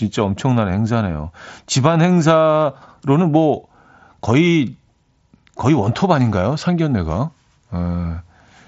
엄청난 행사네요. 집안 행사로는 뭐 거의 거의 원톱 아닌가요? 상견례가. 네.